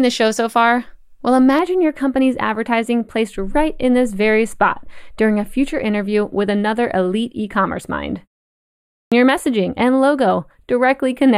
the show so far? Well, imagine your company's advertising placed right in this very spot during a future interview with another elite e commerce mind. your messaging and logo directly